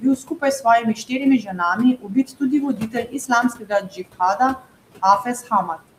bil skupaj s svojimi štirimi ženami ubit tudi voditelj Islamskega džihada Hafez Hamad.